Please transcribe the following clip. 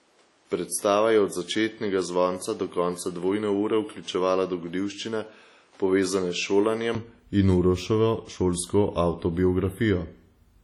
Predstava je od začetnega zvonca do konca dvojne ure vključevala dogodivščine, povezane s šolanjem in Uroševo šolsko avtobiografijo.